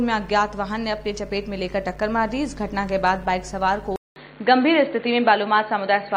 में अज्ञात वाहन ने अपनी चपेट में लेकर टक्कर मार दी इस घटना के बाद बाइक सवार को गंभीर स्थिति में बालूमात सामुदायिक